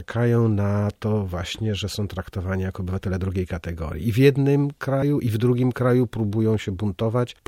narzekają na to właśnie, że są traktowani jako obywatele drugiej kategorii. I w jednym kraju, i w drugim kraju próbują się buntować,